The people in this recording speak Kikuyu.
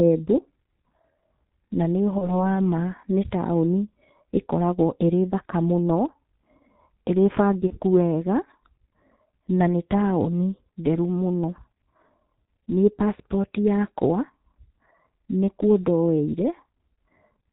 Embu, na nĩũhoro wa ma nĩ taũni ĩkoragwo ĩrĩ thaka mũno, irĩ bangĩku wega, na nĩ taũni theru mũno. Niĩ pasipoti yakwa nĩkuo ndoeire